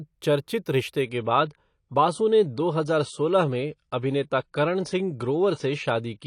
चर्चित रिश्ते के बाद, बासु ने दो हजार सोलह में अभिनेता करण सिंह ग्रोवर से शादी